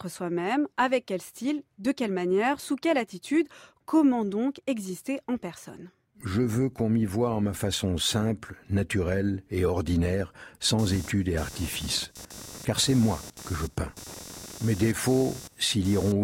soi-même, avec quel style, de quelle manière, sous quelle attitude, comment donc exister en personne. Je veux qu'on m'y voie en ma façon simple, naturelle et ordinaire, sans étude et artifice. Car c'est moi que je peins. Mes défauts s'y liront au